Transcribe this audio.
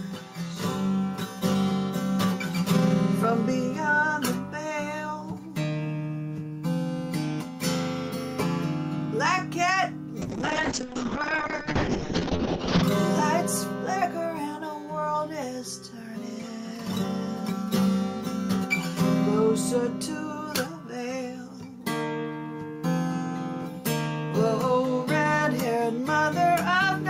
to